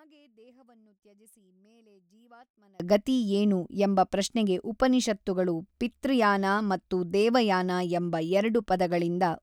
ಹಾಗೆ ದೇಹವನ್ನು ತ್ಯಜಿಸಿ ಮೇಲೆ ಜೀವಾತ್ಮನ ಗತಿ ಏನು ಎಂಬ ಪ್ರಶ್ನೆಗೆ ಉಪನಿಷತ್ತುಗಳು ಪಿತೃಯಾನ ಮತ್ತು ದೇವಯಾನ ಎಂಬ ಎರಡು ಪದಗಳಿಂದ